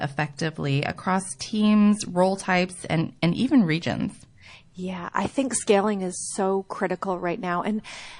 effectively across teams, role types, and, and even regions? Yeah, I think scaling is so critical right now. And